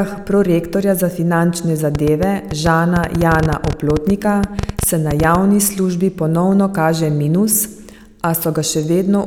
prorektorja za finančne zadeve Žana Jana Oplotnika se na javni službi ponovno kaže minus, a so ga še vedno